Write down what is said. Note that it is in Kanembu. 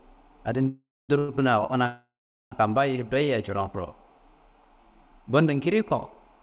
adi ndorkuna ana kampayi ye doyi yea coron koro. Bundo ngiri ko,